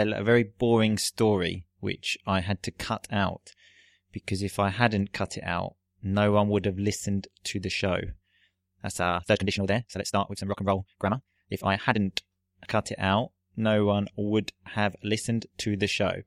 a very boring story, which I had to cut out because if I hadn't cut it out, no one would have listened to the show. That's our third conditional there. So let's start with some rock and roll grammar. If I hadn't cut it out, no one would have listened to the show.